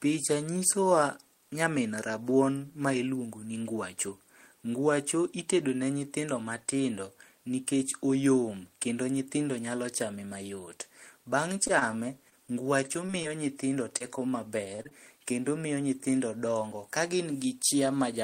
Picha nyiso wa nyamin rabuon ma iluongo ni ngwacho. Ngwacho itedo ne nyithindo matindo nikech oyom kendo nyithindo nyalo chame mayot. Bang' chame, ngwacho miyo nyithindo teko maber, kendo miyo nyithindo dongo ka gin gi chiya ma